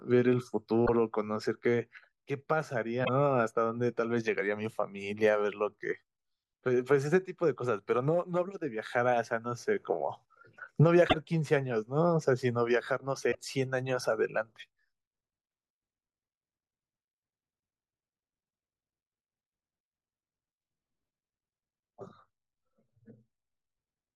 ver el futuro, conocer qué, qué pasaría, ¿no? Hasta dónde tal vez llegaría mi familia, ver lo que Pues, pues ese tipo de cosas, pero no, no hablo de viajar a, o sea, no sé, como no viajar 15 años, ¿no? O sea, sino viajar, no sé, cien años adelante.